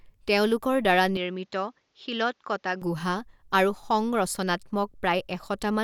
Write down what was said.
তেওঁলোকৰ দ্বাৰা নিৰ্মিত শিলত কটা গুহা আৰু সংৰচনাত্মক প্ৰায় এশটামান